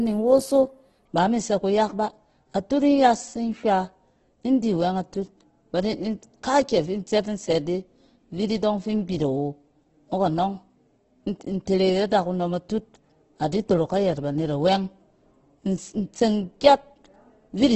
ni nwoso ba in mi sɛ kuyak ba. Atut in yas in hyria in di wɛng atut ba di, in-kaakyɛ fi in tsɛt in sɛ ide, vit idͻng fi in bit awo. Mok anͻng intere adakunom atut a di dorok ayɛt banet awɛng. In tseng gyat vit